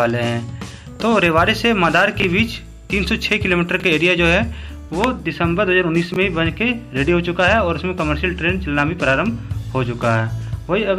वाले हैं तो रेवाड़ी से मदार के बीच 306 किलोमीटर के एरिया जो है वो दिसंबर 2019 में ही बन के रेडी हो चुका है और उसमें कमर्शियल ट्रेन चलना भी प्रारंभ हो चुका है वही